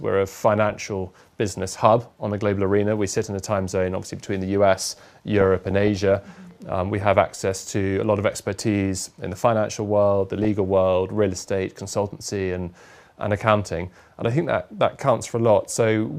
We're a financial business hub on the global arena. We sit in a time zone, obviously, between the US, Europe, and Asia. Mm -hmm um, we have access to a lot of expertise in the financial world, the legal world, real estate, consultancy, and, and accounting. And I think that, that counts for a lot. So